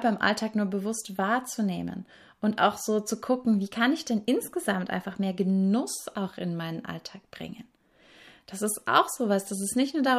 im Alltag nur bewusst wahrzunehmen und auch so zu gucken, wie kann ich denn insgesamt einfach mehr Genuss auch in meinen Alltag bringen. Das ist auch sowas, dass es nicht nur darum